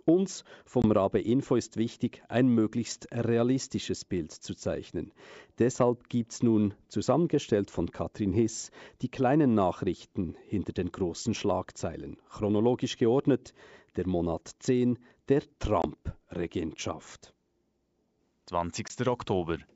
Uns vom Rabe Info ist wichtig, ein möglichst realistisches Bild zu zeichnen. Deshalb gibt es nun, zusammengestellt von Katrin Hiss, die kleinen Nachrichten hinter den großen Schlagzeilen, chronologisch geordnet, der Monat 10 der Trump-Regentschaft. 20. Oktober